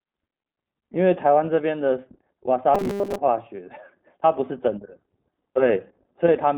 因为台湾这边的瓦 a 比都是化学的，它不是真的，对，所以它没